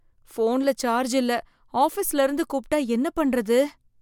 போன்ல சார்ஜ் இல்ல ஆஃபிஸ்ல இருந்து கூப்பிட்டா என்ன பண்றது?